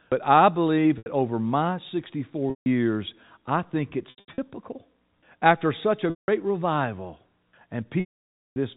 But I believe that over my 64 years, I think it's typical. After such a great revival, and people this